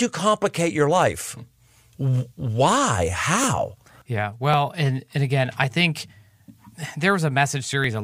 to complicate your life. Why? How? Yeah. Well, and and again, I think there was a message series a